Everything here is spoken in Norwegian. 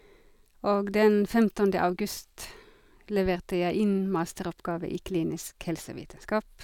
Og den femtende august leverte jeg inn masteroppgave i klinisk helsevitenskap.